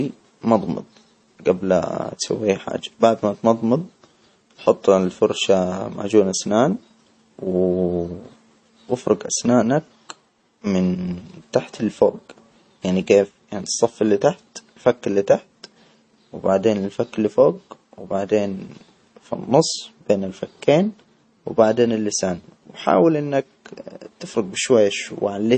مضمض جبل لا تسوي حاجة، بعد ما تمضمض، حط على الفرشاة معجون أسنان و أفرق أسنانك من تحت ل فوج، يعني كيف يعني الصف اللي تحت الفك اللي تحت، وبعدين الفك اللي فوق، وبعدين في النص بين الفكين وبعدين اللسان. وحاول إنك تفرق بشويش، وعلى